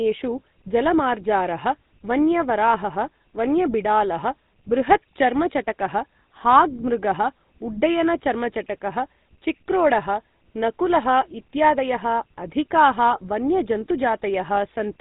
जल मार्जारः, वन्य वराहः, वन्यबिडालः, बृहत् चर्मचटकः, हाग् मृगः, उड्डयन चर्मचटकः, चिक्रोडः, नकुलः इत्यादयः अधिकाः वन्यजन्तुजातयः सन्ति।